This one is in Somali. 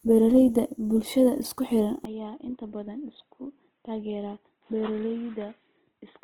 Beeralayda bulshooyinka isku xidhan ayaa inta badan isku taageera beeralayda